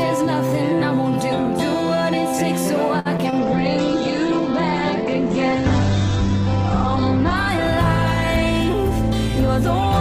there's nothing I won't do Do what it takes so I can bring you back again All my life You're the